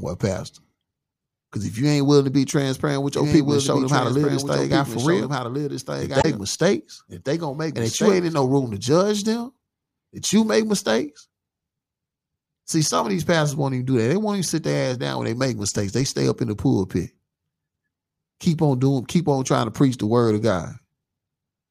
Pastor. Because if you ain't willing to be transparent with your people and show them how to live this thing out for real, if they make mistakes, and that you ain't in no room to judge them, that you make mistakes, See, some of these pastors won't even do that. They won't even sit their ass down when they make mistakes. They stay up in the pulpit. Keep on doing, keep on trying to preach the word of God.